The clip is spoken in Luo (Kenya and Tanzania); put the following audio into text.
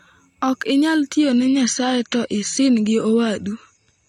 "Ok inyal tiyo ne Nyasaye to isind owadu."